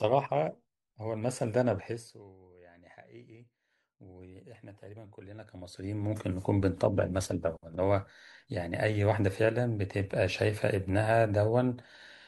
بصراحة هو المثل ده أنا بحسه يعني حقيقي وإحنا تقريبا كلنا كمصريين ممكن نكون بنطبق المثل ده اللي هو يعني أي واحدة فعلا بتبقى شايفة ابنها دون